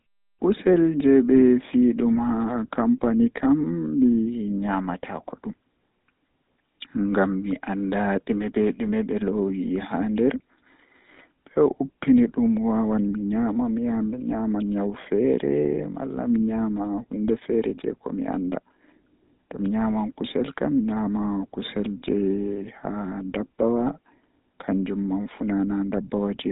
Kono njeyaaji waɗi ina ngari e labbu waɗugo soogoo jeema, miɗo faami ko ɗum ngam laawol heɓugo baafal ɗuɗɗum waɗano jeemol janngo. Himo waɗa waɗude neɗɗo faalooji tun, waɗude jeemol moƴƴi e aduna hannde tefnataa mbeewa nootaande. Miɗo waɗa aɗaɓɓe ko ina faaɗa tefnude ngal jeemol so wonaa kadi